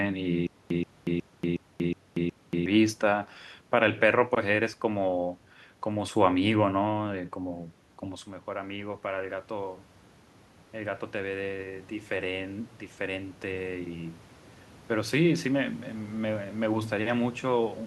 y vista. Para el perro, pues eres como, como su amigo, ¿no? Eh, Como, como su mejor amigo. Para el gato, el gato te ve de diferen- diferente y pero sí, sí me, me, me gustaría mucho